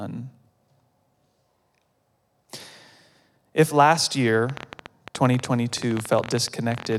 If last year, 2022, felt disconnected